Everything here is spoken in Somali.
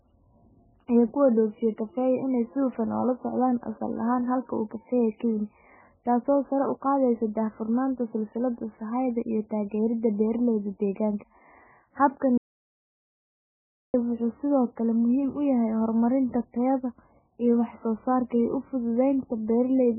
iyo kuwa dofiyo kafeeyga ee sii fudud ula socdan asaal aha taas oo sara uqadeyso dahfurnata silsilada beeraleyda habkan qalajintaa muhim uyaaha hor marista tayaha so saraaka ee